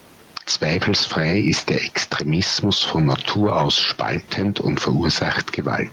Zweifelsfrei ist der Extremismus von Natur aus spaltend und verursacht Gewalt.